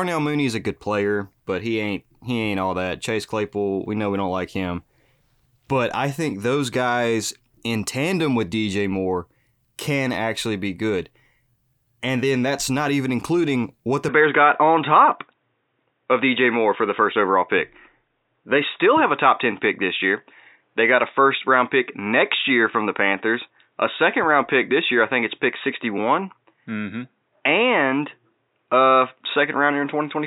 Darnell Mooney is a good player, but he ain't he ain't all that. Chase Claypool, we know we don't like him, but I think those guys in tandem with DJ Moore can actually be good. And then that's not even including what the Bears got on top of DJ Moore for the first overall pick. They still have a top 10 pick this year. They got a first round pick next year from the Panthers, a second round pick this year. I think it's pick 61. Mm-hmm. And a second rounder in 2025.